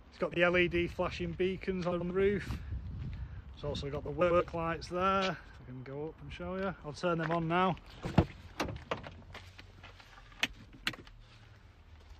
It's got the LED flashing beacons on the roof. It's also got the work lights there, if I can go up and show you. I'll turn them on now.